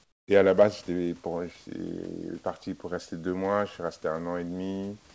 Et à la base, j'étais pour, j'étais parti pour rester deux mois. Je suis resté un an et demi.